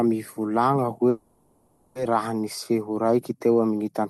mivolagna hoe raha-niseho raiky teo amy gny